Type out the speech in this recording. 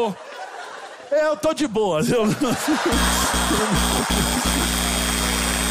Eu tô de boa. Eu...